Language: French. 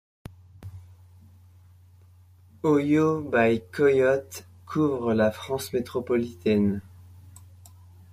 Oyo by Coyote couvre la France métropolitaine.